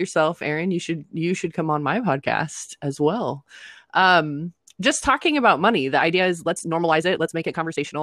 yourself, Erin. You should you should come on my podcast as well. Um, just talking about money the idea is let's normalize it let's make it conversational